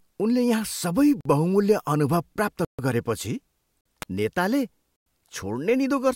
उनले यहाँ सबै बहुमूल्य अनुभव प्राप्त गरेपछि, नेताले छोड्ने निधो गर्छ